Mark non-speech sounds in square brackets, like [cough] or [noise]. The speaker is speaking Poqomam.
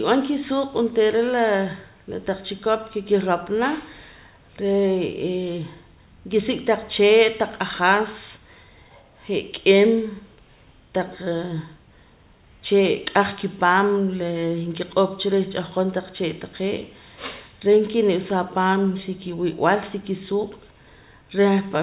kisuuq' onteera laa la taq chikop ke ki'ropana re'ee nkisik' taq chee' taq q'ajas je' k'im taq chee' k'aj kipaam la nkiq'up cha reh ch'ahqon cha taq chee' taqee' [noise] reh nkiniwsaa paam si kiwib'al si kisuuq' reh